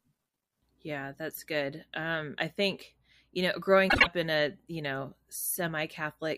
Yeah, that's good. Um, I think, you know, growing up in a, you know, semi Catholic